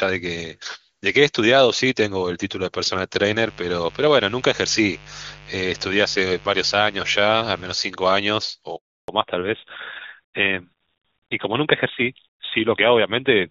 de que, de que he estudiado, sí, tengo el título de personal trainer, pero, pero bueno, nunca ejercí. Eh, estudié hace varios años ya, al menos cinco años, o más tal vez. Eh, y como nunca ejercí, sí lo que hago, obviamente,